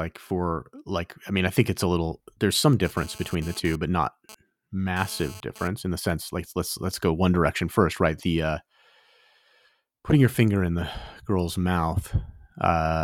like for like, I mean, I think it's a little there's some difference between the two, but not massive difference in the sense like let's let's go one direction first, right? The uh, putting your finger in the girl's mouth uh,